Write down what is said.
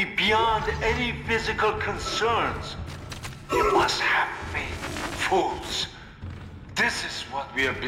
beyond any physical concerns. You must have faith, fools. This is what we have been